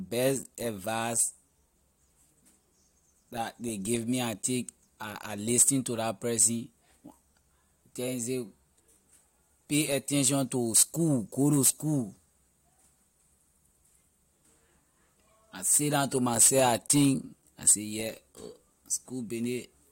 best advise that ley give me I take I i listen to that person tell me say pay attention to school go to school I sit down to myself I think and say yeah school business